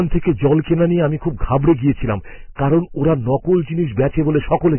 থেকে জল কেনা নিয়ে আমি খুব ঘাবড়ে গিয়েছিলাম কারণ ওরা নকল জিনিস বেচে বলে সকলে